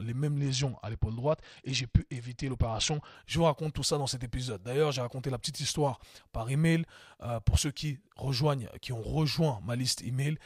les mêmes lésions à l'épaule droite et j'ai pu éviter l'opération. Je vous raconte tout ça dans cet épisode. D'ailleurs, j'ai raconté la petite histoire par email. Euh, pour ceux qui rejoignent, qui ont rejoint ma liste email,